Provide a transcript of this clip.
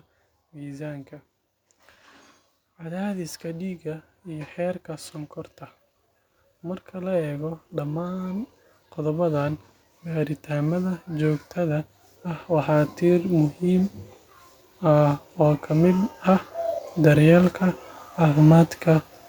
miisaanka, cadaadiska dhiigga iyo heerka sonkorta. Marka la eego dhammaan qodobbadan, baadhitaannada joogtada ah waa tiir muhiim ah oo ka mid ah daryeelka caafimaadka